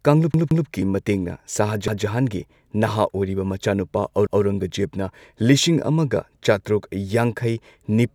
ꯀꯥꯡꯂꯨꯞꯀꯤ ꯃꯇꯦꯡꯅ ꯁꯥꯍ ꯖꯍꯥꯟꯒꯤ ꯅꯍꯥ ꯑꯣꯏꯔꯤꯕ ꯃꯆꯥꯅꯨꯄꯥ ꯑꯣꯔꯪꯒꯖꯦꯕꯅ ꯂꯤꯁꯤꯡ ꯑꯃꯒ ꯆꯥꯇ꯭ꯔꯨꯛ ꯌꯥꯡꯈꯩ ꯅꯤꯄꯥꯟ